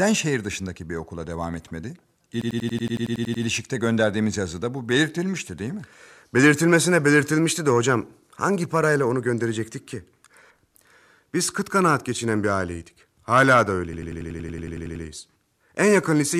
şehir dışındaki bir okula devam etmedi? İlişikte gönderdiğimiz yazıda bu belirtilmişti değil mi? Belirtilmesine belirtilmişti de hocam hangi parayla onu gönderecektik ki? Biz kıt kanaat geçinen bir aileydik. Hala da öyleyiz. En yakın lise